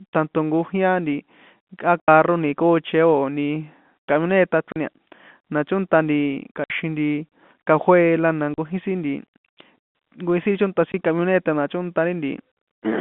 tanto nkojin a nti a carro nti coche óo̱ nti camioneta chro ni na chónṭa nti kja̱xin nti cajuela na nkojin sin nti nkojín sin chónṭa sin camioneta na chónta ri nti